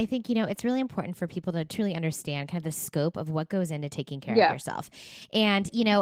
I think, you know, it's really important for people to truly understand kind of the scope of what goes into taking care yeah. of yourself. And, you know,